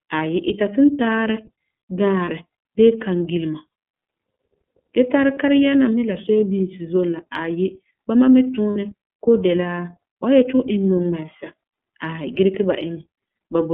aayi ita tintaarɛ, gaarɛ bee kangilema. Gee tara kariyɛɛna mi n la soya binsi zom la aayi bamami tuunɛ ko de la fu san yeti fu iŋɛ ŋmiŋmɛbesa gee dikɛ ba iŋɛ ba bo